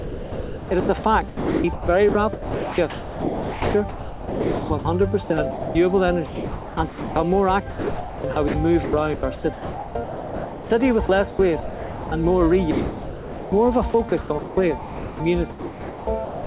It is a fact that we need to very rapidly shift towards a future that uses 100% renewable energy and to become more active in how we move around our city. A city with less waste and more reuse, more of a focus on place and community.